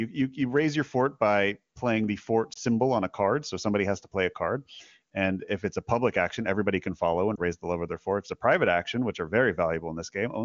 you, you raise your fort by playing the fort symbol on a card. So somebody has to play a card, and if it's a public action, everybody can follow and raise the level of their fort. If it's a private action, which are very valuable in this game, only